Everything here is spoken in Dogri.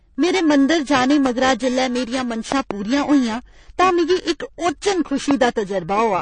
मेरे मंदर जाने मगरा जेल्लै मेरियां मनशां पूरियां होइयां तां मिगी इक ओचन खुशी दा तजरबा होआ।